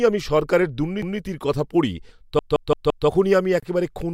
আমি সরকারের দুর্নীতির কথা পড়ি, তখনই আমি একেবারে